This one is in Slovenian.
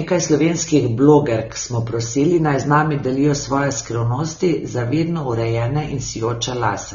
Nekaj slovenskih blogerk smo prosili, naj z nami delijo svoje skrivnosti za vedno urejene in sijoče lase.